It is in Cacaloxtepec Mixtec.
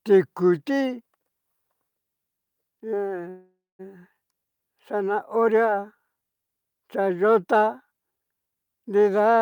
tikuti he zanahoria, chayota,